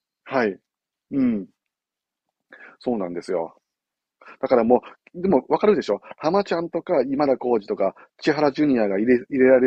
はい。うん。そうなんですよ。だからもう、でもわかるでしょ浜ちゃんとか今田耕司とか千原ジュニアが入れ、入れられ